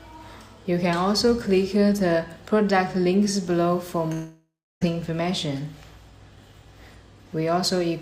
You can also click the product links below for more information. We also